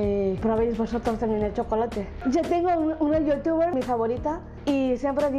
que probéis vosotros también el chocolate. Yo tengo una youtuber, mi favorita, y siempre